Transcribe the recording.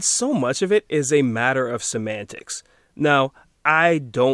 so much of it is a matter of semantics. Now, I don't